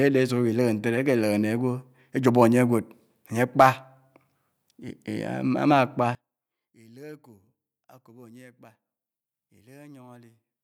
ádé ásuk ábi lèhè nte dè ákè lèhé mmè ágwò, èjukpó ányè ègwód, ányé ákpá. ámákpá ilé ákó ákóp ányé ákpá, ilè ányòng ádi